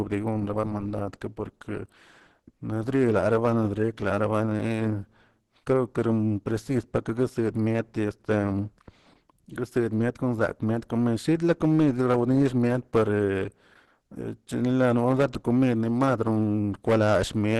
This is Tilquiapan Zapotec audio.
digonrabe mandadkaꞌ porke nidrerabala nidrika rabane kreo keron presis pakeguesen tiste guised mien kosakꞌ miet kon misit rakimid raramill miet pare, chenelato to komid ni le madron lallꞌ